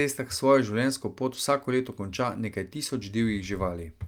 cestah svojo življenjsko pot vsako leto konča nekaj tisoč divjih živali.